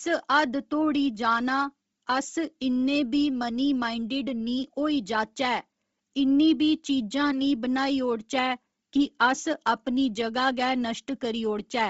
हद तोड़ी जाना अस इन्ने बी मनी माइंडेड निं होई जाह्चै इन्नी बी चीजां नी बनाई ओड़चै कि अस अपनी जगह गै नश्ट करी ओड़चै